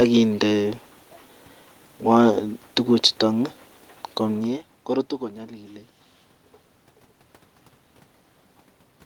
akinde tukuchutan komnye korutu konyalilen.